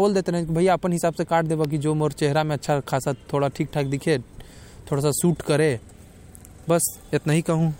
ले तै अपन हिसाब से मोर चेहरा कस जो तोके ठीक लागहि वैसा